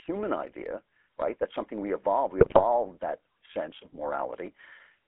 human idea, right? That's something we evolved. We evolved that sense of morality.